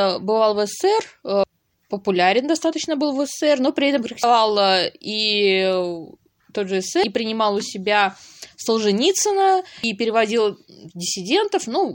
э, бывал в СССР, э, популярен достаточно был в СССР, но при этом практиковал и тот же СССР и принимал у себя Солженицына и переводил диссидентов, ну,